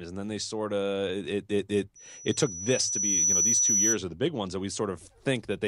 And then they sort of, it, it, it, it took this to be, you know, these two years are the big ones that we sort of think that they